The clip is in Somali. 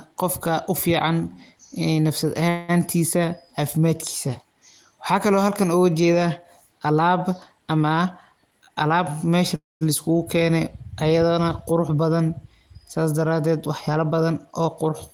qofka ufiican ee nafsad ahaantiisa caafimaadkiisa waxa kalo halkaan uga jeeda alaab ama alaab meesha la iskugu keene ayadana qurux badan saas daraateed wax yaalo badan oo